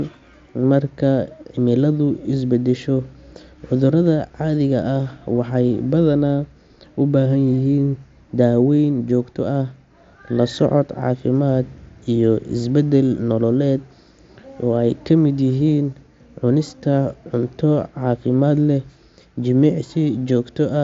marka cimiladu is beddesho. Cudurada caadiga ah waxay badanaa u baahan yihiin daaweyn joogto ah, la socod caafimaad, iyo isbeddel nololeed oo ay ka mid yihiin cunista cunto caafimaad leh, jimicsi joogto ah